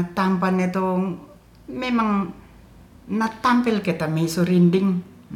tampanetong memang natampil ketaimeisurinding